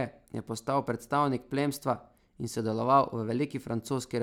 je postal predstavnik plemstva in sodeloval v veliki francoski